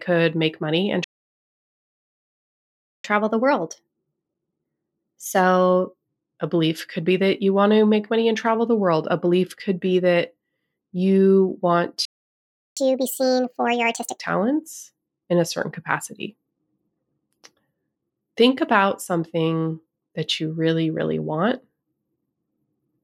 could make money and travel the world. So, a belief could be that you want to make money and travel the world. A belief could be that you want to be seen for your artistic talents in a certain capacity. Think about something that you really, really want